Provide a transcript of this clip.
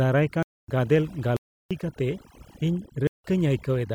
ᱫᱟᱨᱟᱭ ᱠᱟᱱ ᱜᱟᱫᱮᱞ ᱜᱟᱞᱚᱪ ᱠᱟᱛᱮ ᱤᱧ ᱨᱟᱹᱥᱠᱟᱹᱧ ᱟᱹᱭᱠᱟᱹᱣ ᱮᱫᱟ